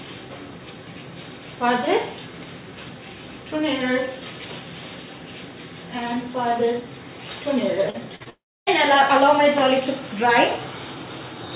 farthest to nearest and farthest to nearest. and allow, allow my jelly to dry.